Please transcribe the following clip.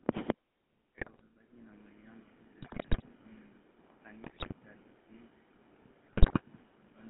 kaiko peebaki ina moyian to sesen